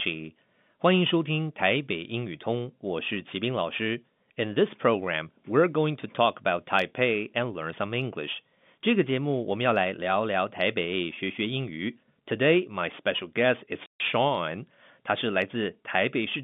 Chi. In this program, we're going to talk about Taipei and learn some English. 这个节目我们要来聊聊台北，学学英语。Today, my special guest is Sean. 他是来自台北市